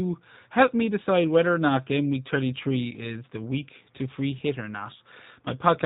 help me decide whether or not game week 33 is the week to free hit or not, my podcast